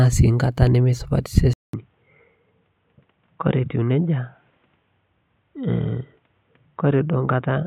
sii nkata nemeisupatii sesenii kore etuu nejaa kore duo nkataa